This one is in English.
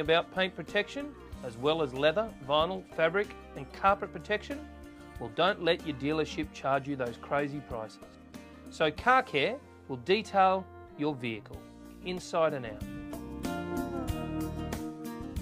about paint protection, as well as leather, vinyl, fabric, and carpet protection? Well, don't let your dealership charge you those crazy prices. So, Car Care will detail your vehicle inside and out.